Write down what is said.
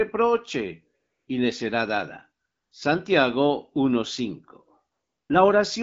reproche, y le será dada. Santiago 1.5. La oración